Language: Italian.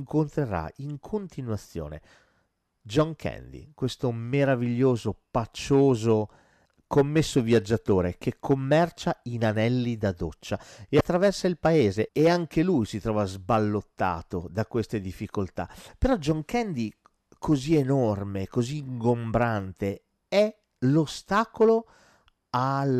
incontrerà in continuazione John Candy, questo meraviglioso, paccioso commesso viaggiatore che commercia in anelli da doccia e attraversa il paese e anche lui si trova sballottato da queste difficoltà. Però John Candy, così enorme, così ingombrante, è l'ostacolo al